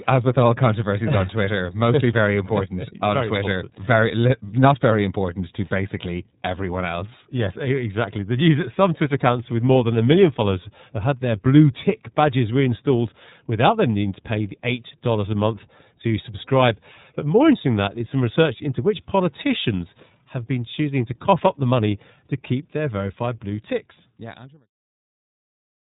as, with all controversies on Twitter, mostly very important on very Twitter, important. very li- not very important to basically everyone else. Yes, exactly. The news that some Twitter accounts with more than a million followers have had their blue tick badges reinstalled without them needing to pay the eight dollars a month to subscribe. But more interesting than that is some research into which politicians have been choosing to cough up the money to keep their verified blue ticks. Yeah, Andrew McDonald from Politico was looking